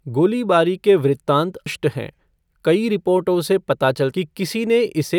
गोलीबारी के वृत्तांत अस्पष्ट हैं, कई रिपोर्टों से पता चलता कि किसी ने इसे